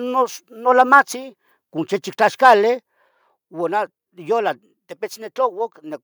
Nolamatzin onchichic tlaxcali uo yola tepetzin nitlacuac